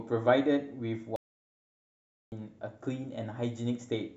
provided with was in a clean and hygienic state